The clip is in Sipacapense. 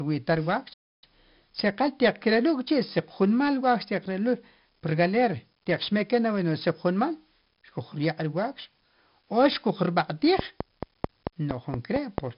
xkujrwi'taj ri wakx si qal teq krelu'l chi' si rjunmaal wakx teq krelul pir galer te qxmeken nuj si rjunmaal xkujryaq' ri wakx o xkujrb'atiij nuj nkare' porque